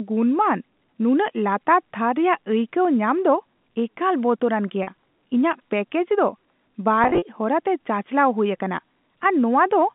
ᱜᱩᱱᱢᱟᱱ ᱱᱩᱱᱟᱹᱜ ᱞᱟᱛᱟᱨ ᱛᱷᱟᱨ ᱨᱮᱭᱟᱜ ᱟᱹᱭᱠᱟᱹᱣ ᱧᱟᱢ ᱫᱚ ᱮᱠᱟᱞ ᱵᱚᱛᱚᱨᱟᱱ ᱜᱮᱭᱟ ᱾ ᱤᱧᱟᱹᱜ ᱯᱮᱹᱠᱮᱡ ᱫᱚ ᱵᱟᱹᱲᱤᱡ ᱦᱚᱨᱟᱛᱮ ᱪᱟᱪᱟᱞᱟᱣ ᱦᱩᱭ ᱟᱠᱟᱱᱟ, ᱟᱨ ᱱᱚᱶᱟ ᱫᱚ